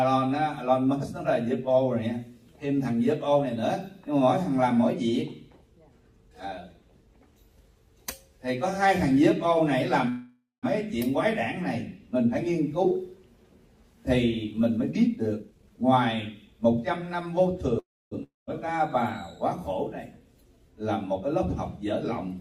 alon, à, á Elon Musk nó là UFO rồi nha thêm thằng UFO này nữa nhưng mà mỗi thằng làm mỗi việc à. thì có hai thằng UFO này làm mấy chuyện quái đản này mình phải nghiên cứu thì mình mới biết được ngoài 100 năm vô thường cõi ta bà quá khổ này là một cái lớp học dở lòng